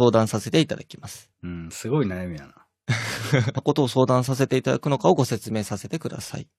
相談させていただきます。うん、うん、すごい悩みやな。ことを相談させていただくのかをご説明させてください。